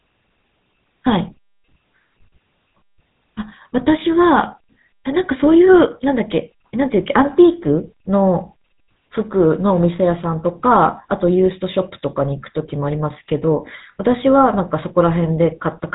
はい。あ、私は、えなんかそういう、なんだっけ、なんていうっけ、アンティークの服のお店屋さんとか、あとユーストショップとかに行くときもありますけど、私はなんかそこら辺で買った